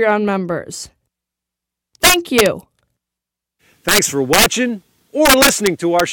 members. Thank you. Thanks for watching or listening to our